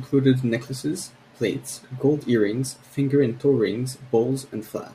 included necklaces, plates, gold earrings, finger and toe rings, bowls and flasks.